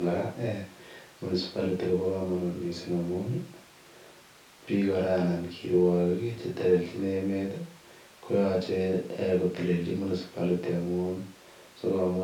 kora [municipality] koba kamanut missing amuun ii biik kora anan kiruarigik che telelejiin emet ii koyachei eeh koteleljii municipality amuun sikomuuch